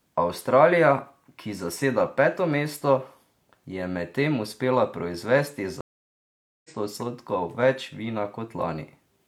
Avstralija, ki zaseda peto mesto, je medtem uspela proizvesti odstotkov več vina kot lani.